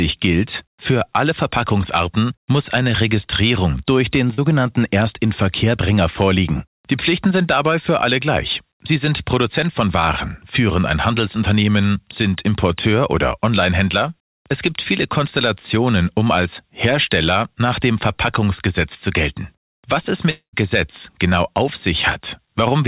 gilt, für alle Verpackungsarten muss eine Registrierung durch den sogenannten Erst-in-Verkehr-Bringer vorliegen. Die Pflichten sind dabei für alle gleich. Sie sind Produzent von Waren, führen ein Handelsunternehmen, sind Importeur oder Onlinehändler. Es gibt viele Konstellationen, um als Hersteller nach dem Verpackungsgesetz zu gelten was es mit Gesetz genau auf sich hat, warum